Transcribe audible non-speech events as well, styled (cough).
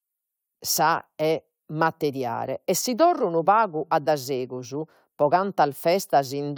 sa (hesitation) 'e mi attediare e si torro unu pagu addaisegus, pro cantas festas in